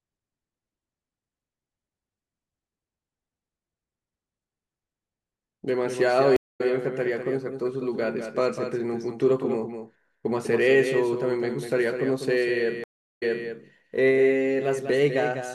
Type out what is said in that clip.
Demasiado, y me encantaría conocer todos sus lugares, parce, pues en un futuro como, como hacer eso, también me gustaría conocer eh, Las Vegas,